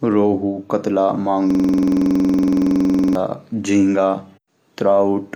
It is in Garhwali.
माछों का नाम छन रोहू, कतला, नैन, किंगफिशर, मकरेल, गोल्डफिस, ईल,